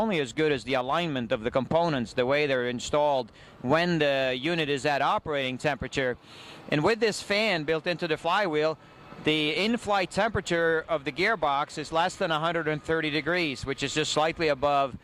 only as good as the alignment of the components, the way they're installed when the unit is at operating temperature. And with this fan built into the flywheel, the in-flight temperature of the gearbox is less than 130 degrees, which is just slightly above